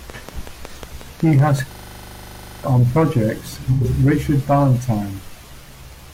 He has on projects with Richard Ballantine.